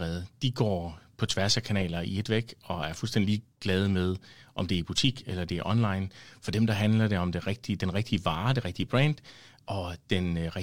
allerede. De går på tværs af kanaler i et væk, og er fuldstændig glade med, om det er i butik eller det er online. For dem, der handler det om det rigtige, den rigtige vare, det rigtige brand, og den øh,